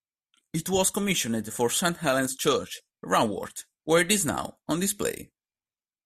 It was commissioned for Saint Helen's Church, Ranworth, where it is now on display.